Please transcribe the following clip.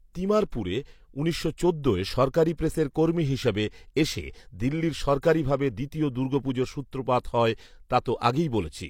তিমারপুরে উনিশশো চোদ্দয় সরকারী প্রেসের কর্মী হিসাবে এসে দিল্লির সরকারিভাবে দ্বিতীয় দুর্গাপুজোর সূত্রপাত হয়, তা তো আগেই বলেছি